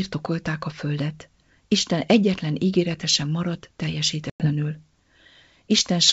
birtokolták a földet. Isten egyetlen ígérete sem maradt teljesítetlenül. Isten